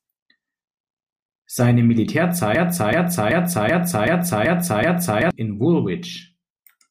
Seine Militärzeit in Woolwich.